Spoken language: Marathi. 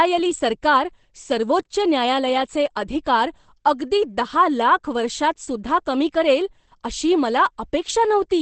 सरकार सर्वोच्च न्यायालयाचे अधिकार अगदी दहा लाख वर्षांतसुद्धा कमी करेल अशी मला अपेक्षा नव्हती.